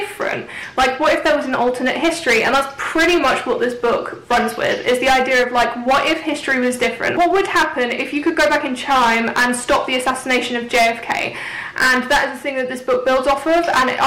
different? Like what if there was an alternate history? And that's pretty much what this book runs with is the idea of like what if history was different? What would happen if you could go back in time and stop the assassination of JFK? and that is the thing that this book builds off of and it,